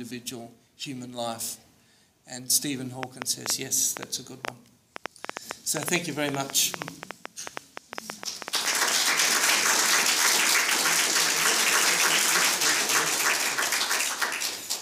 individual human life? And Stephen Hawking says, Yes, that's a good one. So thank you very much.